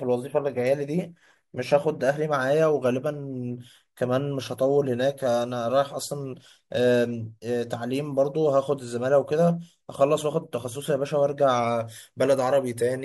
الوظيفه اللي جايه لي دي مش هاخد اهلي معايا وغالبا كمان مش هطول هناك انا رايح اصلا آم، آه، تعليم برضو هاخد الزماله وكده اخلص واخد تخصصي يا باشا وارجع بلد عربي تاني